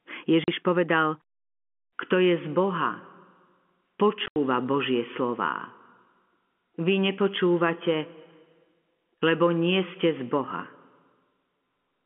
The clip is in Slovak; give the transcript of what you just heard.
Ježiš povedal, kto je z Boha, počúva Božie slová. Vy nepočúvate, lebo nie ste z Boha.